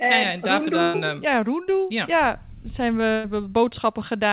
ja, en daar vandaan... Ehm, ja, Roendoe. Ja. zijn we, hebben we boodschappen gedaan